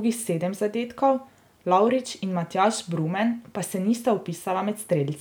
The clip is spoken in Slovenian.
drugi sedem zadetkov, Lavrič in Matjaž Brumen pa se nista vpisala med strelce.